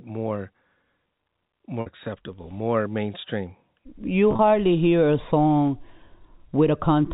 more more acceptable, more mainstream? You hardly hear a song with a